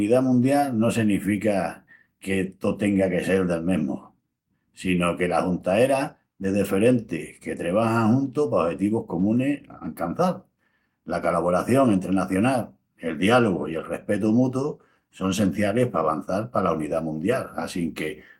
unidá mundial no senifica que to tenga que sel del mesmu, sino que la juntaera de deferentis que trebajan juntus pa ojetivus comunis ancançal. La calavoración entrenacional, el diálogu i el respetu mutu son sencialis pa avançal pala unidá mundial assinque,